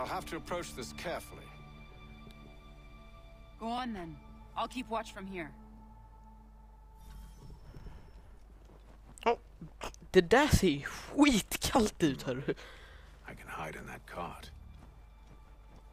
I'll have to approach this carefully. Go on then. I'll keep watch from here. Oh, det där ser ju skitkallt ut hörru. I can hide in that cart.